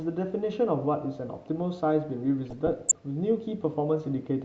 the definition of what is an optimal size been revisited with new key performance indicators